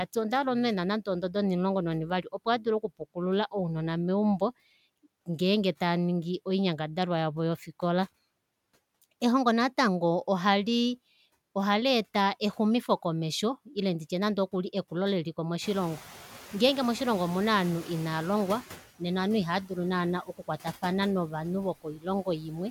tati ondahala omunhu ena nande ondodo onimulongo nonivali opo adule okupukulula ounona meumbo ngeenge taaningi oinyangadalwa yavo yofikola ehongo natango ohaleeta exumifokomesho ile nditye nandekuli ekulo leliko moshilongo ngeenge moshilongo omuna ovanhu inavalongwa nena ovanhu ihadulu naana oku kwatafana novanhu voikoilongo imwe